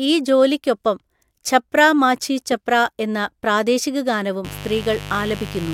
ഈ ജോലിയ്ക്കൊപ്പം ഛപ്രാ മാഝി ഛപ്രാ എന്ന പ്രാദേശിക ഗാനവും സ്ത്രീകള് ആലപിക്കുന്നു.